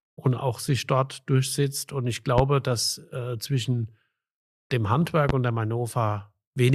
und auch sich dort durchsetzt. Und ich glaube, dass äh, zwischen dem Handwerk und der Mainova wenig